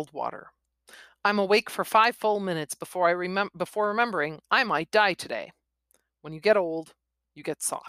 water. I'm awake for five full minutes before I remember before remembering I might die today. When you get old, you get soft.